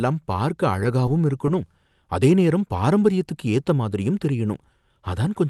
எல்லாம் பார்க்க அழகாவும் இருக்கணும் அதே நேரம் பாரம்பரியத்துக்கு ஏத்த மாதிரியும் தெரியணும், அதான்